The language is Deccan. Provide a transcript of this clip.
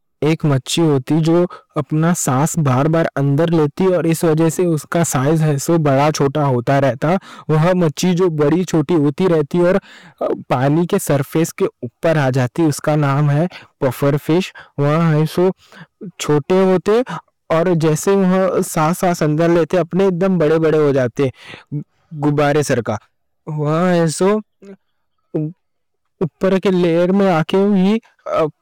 ایک مچھلی ہوتی جو اپنا سانس بار بار اندر لیتی اور اس وجہ سے اس کا سائز بڑا چھوٹا ہوتا رہتا وہ مچھلی جو بڑی چھوٹی ہوتی رہتی اور پانی کے سرفیس کے اوپر آجاتی، اس کا نام ہے پوفر فِش وہاں ایسے چھوٹے ہوتے اور جیسے وہاں سانس سانس اندر لیتے اپنے ایک دم بڑے بڑے ہوجاتے، غبارے سرکا، وہاں ایسے اوپر کے لیئر میں آکے بھی